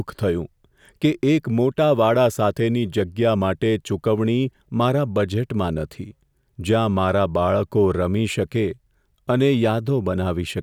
દુઃખ થયું કે એક મોટા વાડા સાથેની જગ્યા માટે ચૂકવણી મારા બજેટમાં નથી, જ્યાં મારા બાળકો રમી શકે અને યાદો બનાવી